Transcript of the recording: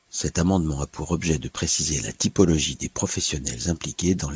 Cet amendement a pour objet de préciser la typologie des professionnels impliqués dans